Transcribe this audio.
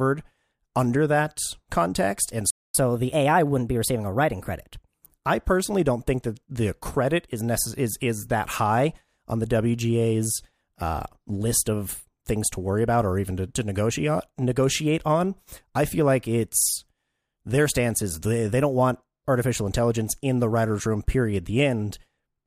covered under that context. And so the AI wouldn't be receiving a writing credit. I personally don't think that the credit is necess- is is that high on the WGA's uh, list of things to worry about or even to, to negotiate negotiate on. I feel like it's their stance is they, they don't want artificial intelligence in the writers' room. Period. The end.